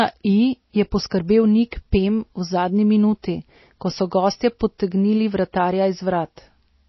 na i je poskrbel Nik Pem v zadnji minuti, ko so gostje potegnili vratarja iz vrat.